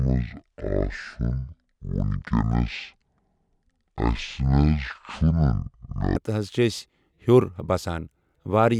منٛز آسُن وٕنکٮ۪نَس اسہِ نہ حٕظ چھُنہٕ نتہٕ حظ چھِ أسۍ ہِیوٚر بَسان واریاہ